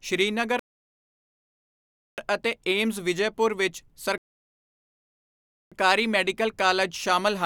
ਸ੍ਰੀਨਗਰ ਅਤੇ ਏਮਜ਼ ਵਿਜੈਪੁਰ ਵਿੱਚ ਸਰਕਾਰੀ ਮੈਡੀਕਲ ਕਾਲਜ ਸ਼ਾਮਲ